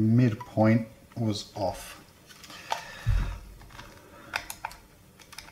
midpoint was off.